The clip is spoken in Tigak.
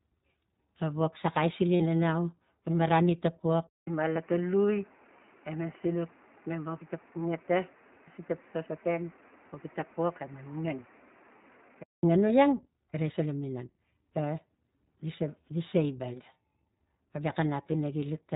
ga vok saxai silin inau ga marani ta pox ima lo ta lui emem sinuk mem voki ta ngata nasi ta sosopan xuki ta pox emam nagan. E ta nganu iang gara gi sala minang ga disabal gavexa nap ini gi